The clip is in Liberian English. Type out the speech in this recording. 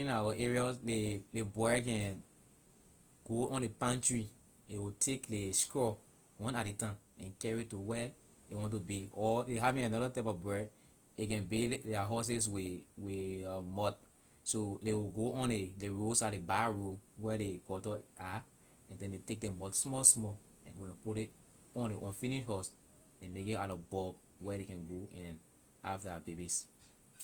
our area ley bird can go on the palm- tree ley will take the straw one at ley time and carry to where they want to build or they having another type of bird a can build their houses with mud so ley will on the road side the bad road where the gutter are and then they take the mud small small and go and put it on the unfinish house and make it out of bud where they can go and have their babies.